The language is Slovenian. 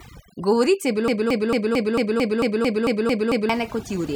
Govoric je bilo mene kot Jurija.